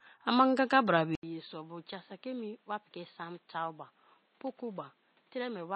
ama ganga brabo ye so bo; ja saki enie wa piki isam taloba, pokoba tre me wa